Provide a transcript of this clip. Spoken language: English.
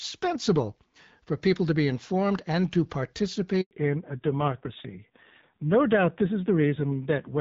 indispensable for people to be informed and to participate in a democracy. No doubt this is the reason that when